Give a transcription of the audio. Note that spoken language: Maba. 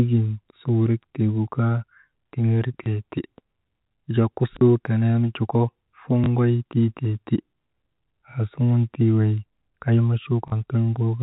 digin su wurik tiigu kaa tiŋertee ti, wujaa kusii teneenu joko foŋoy tii tee ti, aa suŋun tii wey kay machuu kan ton̰goo